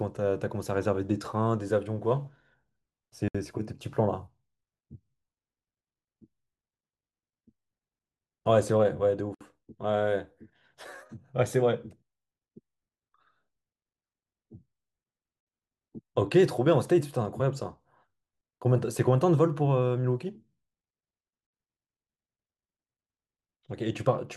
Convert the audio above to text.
quand t'as t'as commencé à réserver des trains, des avions, quoi. C'est c'est quoi tes petits plans là? Ouais, c'est vrai, ouais, de ouf. Ouais, ouais, Ouais, Ouais, c'est vrai. Ok, trop bien, en States, putain, incroyable ça. Combien de- c'est combien de temps de vol pour euh, Milwaukee? Ok, et tu pars, tu